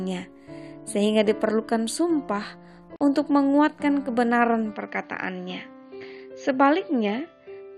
sehingga diperlukan sumpah untuk menguatkan kebenaran perkataannya. Sebaliknya,